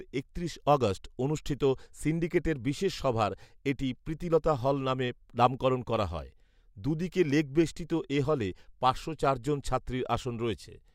একত্রিশ অগস্ট অনুষ্ঠিত সিন্ডিকেটের বিশেষ সভার এটি “প্রীতিলতা হল” নামে নামকরণ করা হয়৷ দুদিকে লেক বেষ্টিত এ হলে পাঁচশ জন ছাত্রীর আসন রয়েছে৷